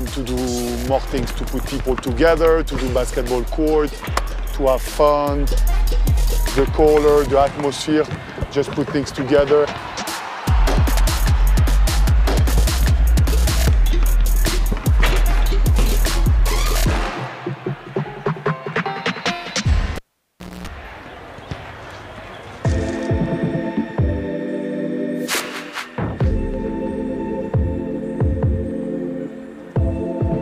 to do more things, to put people together, to do basketball court, to have fun, the color, the atmosphere, just put things together.